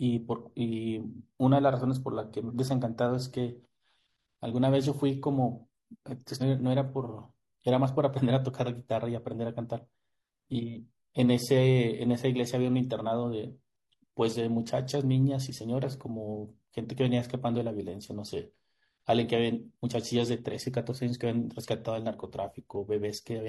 y, por, y una de las razones por la que desencantado es que alguna vez yo fui como, estuve e- no era por, era más por aprender a tocar guitarra y aprender a cantar. Y en ese, en esa iglesia había un internado de, pues, de muchachas, niñas y señoras, como gente que venía escapando de la violencia, no sé. Alguien que habían, muchachillas de 13, 14 años que habían rescatado del narcotráfico, bebés que habían